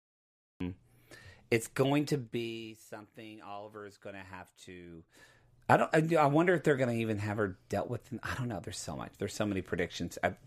it's going to be something Oliver is going to have to. I don't. I wonder if they're going to even have her dealt with. I don't know. There's so much. There's so many predictions. I, uh,